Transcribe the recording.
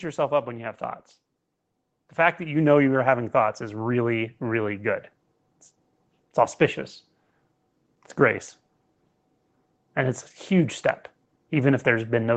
yourself up when you have thoughts. The fact that you know you are having thoughts is really, really good. It's, it's auspicious. It's grace. And it's a huge step, even if there's been no